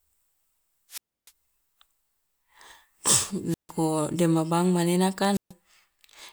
nako dema bank manena kan